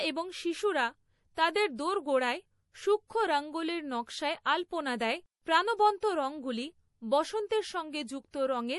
এবং শিশুরা তাদের দোরগোড়ায় সূক্ষ্ম রঙ্গোলির নকশায় আলপনা দেয়, প্রাণবন্ত রঙগুলি বসন্তের সঙ্গে যুক্ত রঙের